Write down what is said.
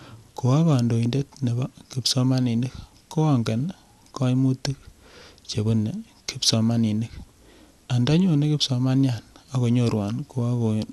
ko okondointet nebo kipsomaninik ko ongen koimutik chebune kipsomaninik andanyone kipsomanian ak konyon konyorwon ko